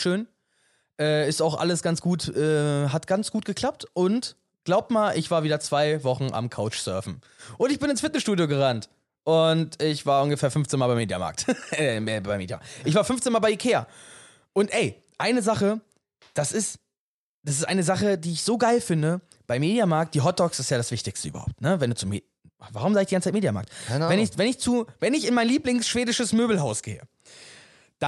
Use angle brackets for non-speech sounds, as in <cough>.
schön, äh, ist auch alles ganz gut, äh, hat ganz gut geklappt und glaubt mal, ich war wieder zwei Wochen am Couchsurfen und ich bin ins Fitnessstudio gerannt. Und ich war ungefähr 15 Mal beim Mediamarkt. <laughs> äh, bei Media. Ich war 15 Mal bei Ikea. Und ey, eine Sache, das ist, das ist eine Sache, die ich so geil finde. Bei Mediamarkt, die Hotdogs ist ja das Wichtigste überhaupt, ne? Wenn du zum, warum sage ich die ganze Zeit Mediamarkt? Keine Wenn ich, wenn ich zu, wenn ich in mein Lieblingsschwedisches Möbelhaus gehe,